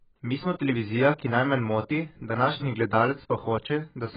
Mi smo televizija, ki najmanj moti, današnji gledalec pa hoče, da